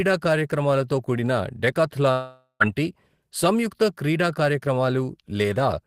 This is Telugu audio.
క్రీడా కార్యక్రమాలతో కూడిన డెకాథ్లాన్ వంటి సంయుక్త క్రీడా కార్యక్రమాలు లేదా